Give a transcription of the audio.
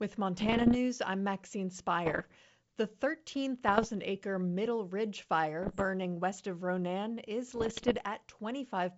With Montana News, I'm Maxine Spire. The 13,000 acre Middle Ridge fire burning west of Ronan is listed at 25%